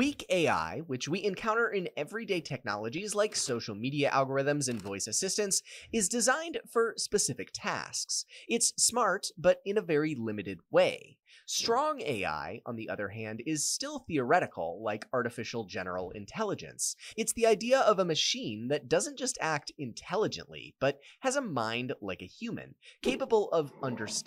Weak AI, which we encounter in everyday technologies like social media algorithms and voice assistants, is designed for specific tasks. It's smart, but in a very limited way. Strong AI, on the other hand, is still theoretical, like artificial general intelligence. It's the idea of a machine that doesn't just act intelligently, but has a mind like a human, capable of